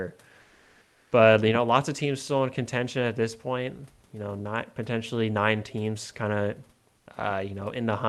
But you know, lots of teams still in contention at this point. You know, not potentially nine teams, kind of, uh, you know, in the